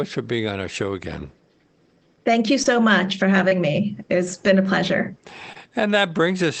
much for being on our show again. Thank you so much for having me. It's been a pleasure. And that brings us